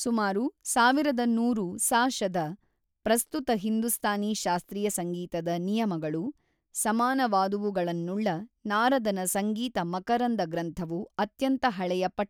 ಸುಮಾರು ಸಾವಿರದ ನೂರು ಸಾ.ಶದ, ಪ್ರಸ್ತುತ ಹಿಂದೂಸ್ತಾನಿ ಶಾಸ್ತ್ರೀಯ ಸಂಗೀತದ ನಿಯಮಗಳಿ ಸಮಾನವಾದವುಗಳನ್ನುಳ್ಳ ನಾರದನ ಸಂಗೀತ ಮಕರಂದ ಗ್ರಂಥವು ಅತ್ಯಂತ ಹಳೆಯ